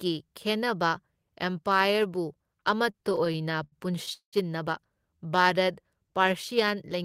ꯈꯦꯟꯅꯕ ꯑꯦꯝꯄꯥꯌꯔꯕꯨ ꯑꯃꯇ ꯑꯣꯏꯅ ꯄꯨꯟꯁꯤꯟꯅꯕ, ꯚꯥꯔꯠ ꯄꯥꯔꯁꯤꯌꯥꯟ